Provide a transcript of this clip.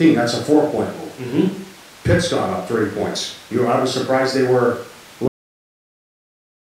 That's a four point move. Mm-hmm. Pitt's gone up three points. You, I was surprised they were laying